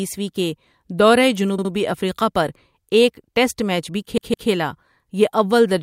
عیسوی کے دورہ جنوبی افریقہ پر ایک ٹیسٹ میچ بھی کھیلا یہ اول درجہ